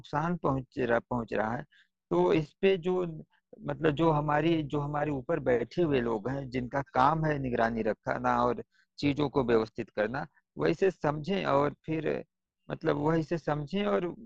नुकसान पहुंच रहा पहुंच रहा है तो इस पे जो मतलब जो हमारी जो हमारे ऊपर बैठे हुए लोग हैं जिनका काम है निगरानी रखना और चीजों को व्यवस्थित करना वैसे समझें और फिर मतलब वही से समझें और